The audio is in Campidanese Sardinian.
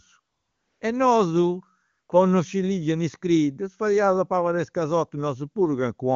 E nosu po non nì ligi nì scriri ddus fadiaus a palas de i' casotus nosu puru calincuna